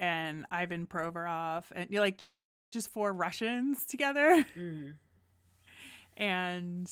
and Ivan Provorov and you know, like just four Russians together mm-hmm. and